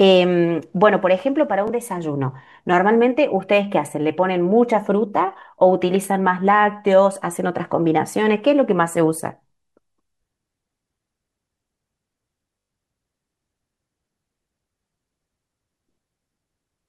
em, bueno, por ejemplo, para un desayuno, normalmente ustedes qué hacen? ¿Le ponen mucha fruta o utilizan más lácteos, hacen otras combinaciones? ¿Qué es lo que más se usa?